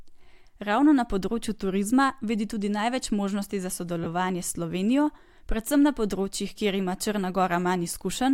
Ravno na področju turizma vidi tudi največ možnosti za sodelovanje s Slovenijo, predvsem na področjih, kjer ima Črna gora manj izkušenj,